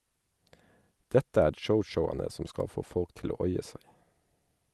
Dette er chow-chowane som skal få folk til å oia seg.